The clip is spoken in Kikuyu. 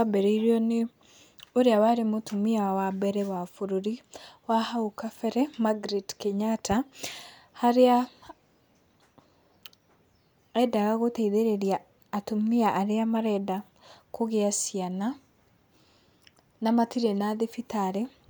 wambĩrĩirio nĩ ũrĩa warĩ mũtumia wa mbere wa bũrũri wa hau kabere Margaret Kenyatta, harĩa endaga gũteithĩrĩria atumia arĩa marenda kũgĩa ciana, na matirĩ na thibitarĩ,